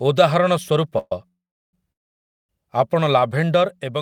ଉଦାହରଣ ସ୍ୱରୂପ, ଆପଣ ଲାଭେଣ୍ଡର୍ ଏବଂ କାମୋମାଇଲ୍